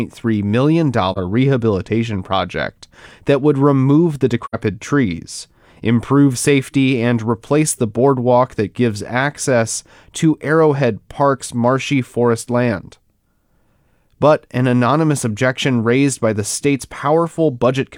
million rehabilitation project that would remove the decrepit trees, improve safety, and replace the boardwalk that gives access to Arrowhead Park's marshy forest land but an anonymous objection raised by the state's powerful budget